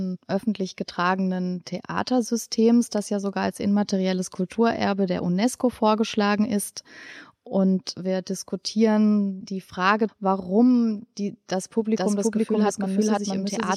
öffentlich getragenen Theatersystems, das ja sogar als immaterielles Kulturerbe der UNESCO vorgeschlagen ist und wir diskutieren die Frage, warum die, das Publikum das Gefühl hat, man müsse sich im Theater